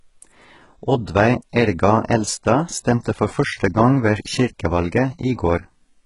Oddveig Erga Elstad stemte for første gang ved kirkevalget i går.